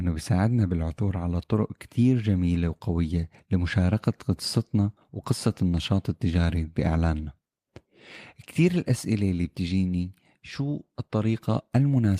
انه بيساعدنا بالعثور على طرق كتير جميلة وقوية لمشاركة قصتنا وقصة النشاط التجاري بإعلاننا كتير الأسئلة اللي بتجيني شو الطريقة المناسبة